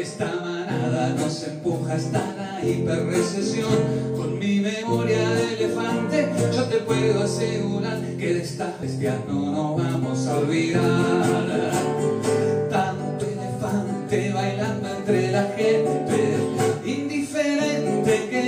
estamos nos empuja hasta la hiperrecesión Con mi memoria de elefante yo te puedo asegurar Que de estas bestias no nos vamos a olvidar Tanto elefante bailando entre la gente Indiferente que